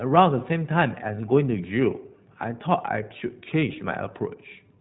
around the same time as going to jail I thought I should change my approach